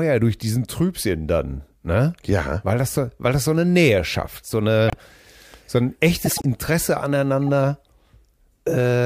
durch diesen Trübsinn dann. Ne? Ja. Weil das, so, weil das so eine Nähe schafft, so, eine, so ein echtes Interesse aneinander. Äh,